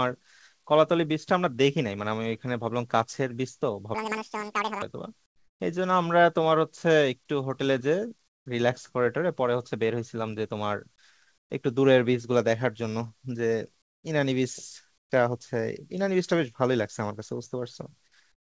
কলাতলি বিচটা আমরা দেখি নাই মানে আমি ওইখানে ভাবলাম কাছের বিচ তো ভাবলাম যে মানুষজন ক্রাউডেড হবে হয়তোবা এই জন্য আমরা তোমার হচ্ছে একটু হোটেলে যে রিল্যাক্স করে টরে পরে হচ্ছে বের হয়েছিলাম যে তোমার একটু দূরের বিচ গুলা দেখার জন্য যে ইনানি বিচটা হচ্ছে ইনানি বিচটা বেশ ভালোই লাগছে আমার কাছে বুঝতে পারছো